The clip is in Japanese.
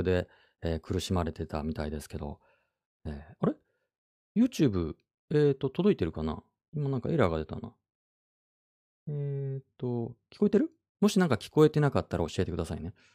れで、えー、苦しまれてたみたいですけど、えー、あれ ?YouTube、えっ、ー、と、届いてるかな今なんかエラーが出たな。えっと、聞こえてるもしなんか聞こえてなかったら教えてくださいね。